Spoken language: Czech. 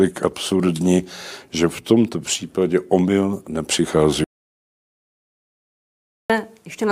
absurdní, že v tomto případě omyl nepřichází pojďme ještě na